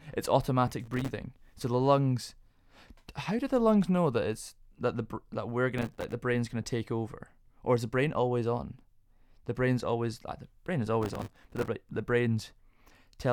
it's automatic breathing so the lungs how do the lungs know that it's that the that we're going to that the brain's going to take over or is the brain always on the brain's always like the brain is always on, but the the brain's telling